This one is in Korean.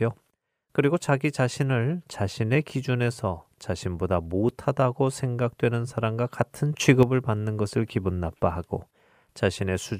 그리고 자기 자신을 자신의 기준에서 자신보다 못하다고 생각되는 사람과 같은 취급을 받는 것을 기분 나빠하고 자신의